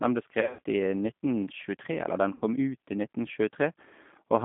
den ble skrevet i nitten tjuetre eller Den kom ut i nitten tjuetre, og